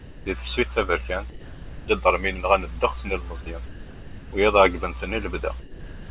Di tefsut taberkant, iǧadaṛmiyen nɣan ddeqs n yilmeẓyen, wiyaḍ ɛeggben-ten ilebda.